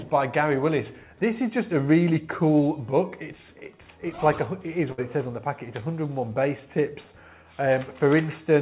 by Gary Willis. This is just a really cool book. It's it's it's like a, it is what it says on the packet. It's 101 bass tips. Um, for instance,